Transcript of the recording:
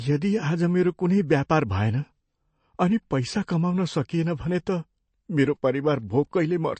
यदि आज मेरो कुनै व्यापार भएन अनि पैसा कमाउन सकिएन भने त मेरो परिवार भोकैले